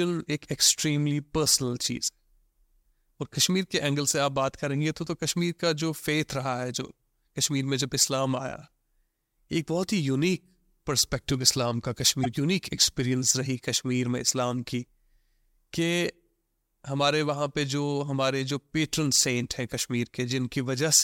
एक extremely personal चीज़ है और कश्मीर के एंगल से आप बात करेंगे तो तो कश्मीर का जो फेथ रहा है जो कश्मीर में जब इस्लाम आया एक बहुत ही यूनिक पर्सपेक्टिव इस्लाम का कश्मीर और यूनिक एक्सपीरियंस रही कश्मीर में इस्लाम की कि हमारे वहाँ पे जो हमारे जो पेट्रन सेंट हैं कश्मीर के जिनकी वजह